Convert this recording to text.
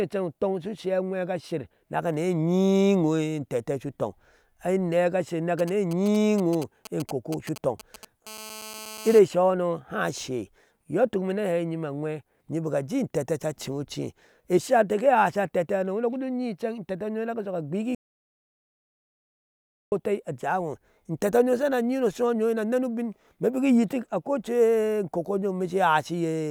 inceŋ utɔn shu shee angwee ga sher nikane nyiŋo e intɛtɛ shu tɔŋ, enɛɛ ga sher ni ga ni eyinoo ekoko shu utɔŋ, ishɔshɔnɔ haa shei iyoo ituk imee in naa ahɛwiyim aŋgwee, inyime bik ajɛɛ intɛtɛ sha acee ucee esha inte ke aisha anɛtɛhano iŋo shu dak ashok agbik ikotoi ajano intɛɛ nyom sha iya ni anyi ni oshɔɔ onyɔɔ e iyee ni anɛnɛ ubin, ime bik inyitik akwai ocui ekoko nyom ime shin ashishi